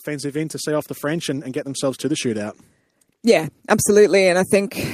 defensive in to see off the French and, and get themselves to the shootout. Yeah, absolutely, and I think